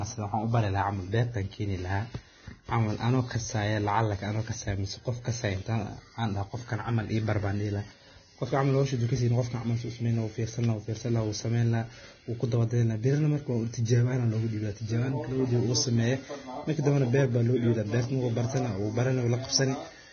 waxaan ubari lahaa beerta ayaan keeni lahaa wuu i fiirsani lahaa kadib wuu la qabsani.